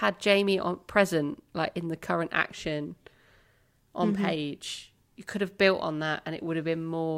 had Jamie on present like in the current action on mm-hmm. page, you could have built on that and it would have been more